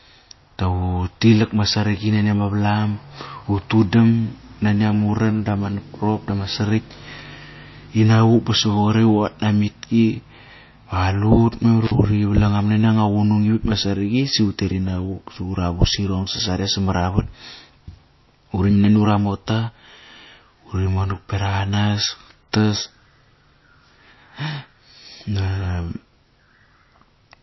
Ut tilak ma saragi nani valam, utudam nani ama uran dama napkrop dama srakt inawuk bs savat krekt ama qatnamitki. Ba qalut memar uri valang anga manania nga qunung ivit pat saragi si uter inavuk su uru vusirong sosare samara vat. Uri nam nani ura mota, bu uri monak berak anas utas. Meda